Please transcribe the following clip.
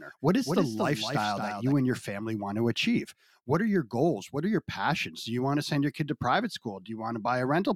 What is the lifestyle that you and your family want to achieve? What are your goals? What are your passions? Do you want to send your kid to private school? Do you want to buy a rental